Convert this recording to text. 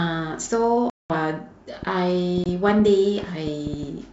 uh so uh I one day I